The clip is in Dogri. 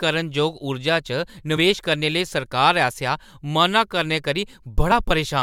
नमींकरणजोग ऊर्जा च नवेश करने लेई सरकार आसेआ मना करने करी बड़ा परेशान